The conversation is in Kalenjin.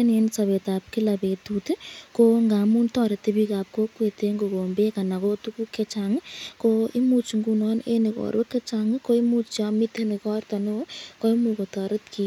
nii en sobetab kilak betut ko ng'amun toreti biikab kokwet en kouu okot ko koon beek anan tukuk chechang ko imuch ing'unon en ikorwek chechang koimuch yoon mii ikorto neoo koimuch kotoret